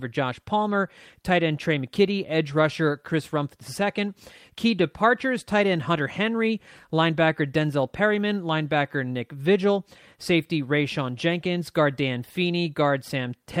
Josh Palmer, tight end Tre' McKitty, edge rusher Chris Rumph II. Key departures tight end Hunter Henry, linebacker Denzel Perryman, linebacker Nick Vigil, safety Rayshawn Jenkins, guard Dan Feeney, guard Sam